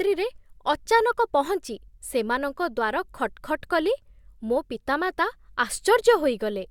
ଅଚାନକ ପହଞ୍ଚି ସେମାନଙ୍କ ଦ୍ୱାର ଖଟ୍ ଖଟ୍ କଲି, ମୋ ପିତାମାତା ଆଶ୍ଚର୍ଯ୍ୟ ହୋଇଗଲେ।